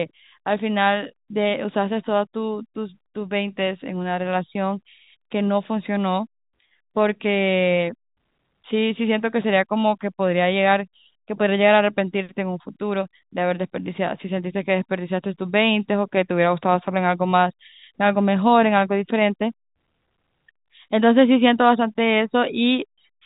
al final de usaste todos tu, tus tus 20 en una relación que no funcionó, porque sí, sí siento que sería como que podría llegar, que podría llegar a arrepentirte en un futuro de haber desperdiciado, si sentiste que desperdiciaste tus 20 o que te hubiera gustado hacerlo en algo más, en algo mejor, en algo diferente. Entonces sí siento bastante eso y...